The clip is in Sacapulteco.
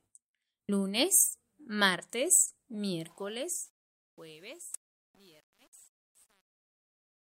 lunes, martes, miércoles, jueves, viernes, sábado,